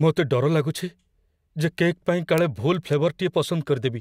ମୋତେ ଡର ଲାଗୁଛି ଯେ କେକ୍ ପାଇଁ କାଳେ ଭୁଲ ଫ୍ଲେଭର୍‌ଟିଏ ପସନ୍ଦ କରିଦେବି!